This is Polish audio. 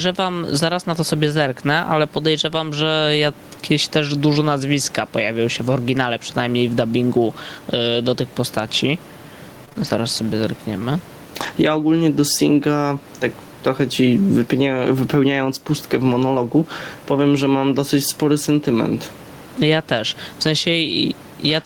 podejrzewam, zaraz na to sobie zerknę, ale podejrzewam, że ja jakieś też dużo nazwiska pojawią się w oryginale, przynajmniej w dubbingu y, do tych postaci. Zaraz sobie zerkniemy. Ja ogólnie do Singa, tak trochę ci wypełniając pustkę w monologu, powiem, że mam dosyć spory sentyment. Ja też. W sensie ja